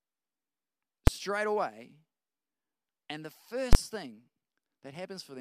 straight away, and the first thing that happens for